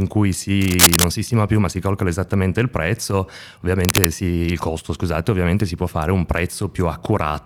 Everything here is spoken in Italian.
in cui si, non si stima più ma si calcola esattamente il prezzo, ovviamente si, il costo, scusate, ovviamente si può fare un prezzo più accurato